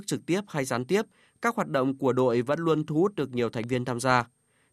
trực tiếp hay gián tiếp, các hoạt động của đội vẫn luôn thu hút được nhiều thành viên tham gia.